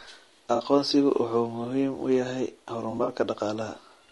Aqoonsigu wuxuu muhiim u yahay horumarka dhaqaalaha.